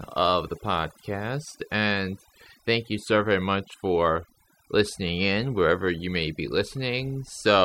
of the podcast, and thank you so very much for listening in wherever you may be listening. So,